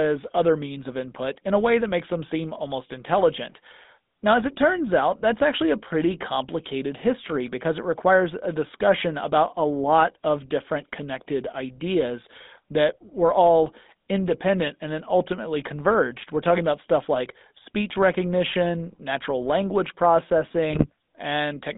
as other means of input in a way that makes them seem almost intelligent. Now, as it turns out, that's actually a pretty complicated history because it requires a discussion about a lot of different connected ideas that were all independent and then ultimately converged. We're talking about stuff like speech recognition, natural language processing, and